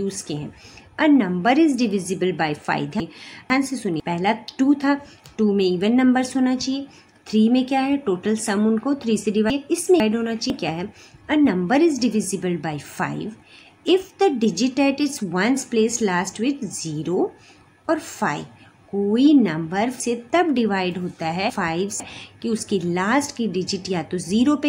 use के हैं a number is divisible by five ध्यान से सुनिए पहला टू था टू में इवन नंबर्स होना चाहिए थ्री में क्या है टोटल सम उनको थ्री से डिवाइड होना चाहिए इसमें क्या है a number is divisible by five if the digit at its ones place last with zero और फाइव कोई नंबर फाइव से तब डिवाइड होता है कि उसकी लास्ट की डिजिट या तो ज़ीरो पे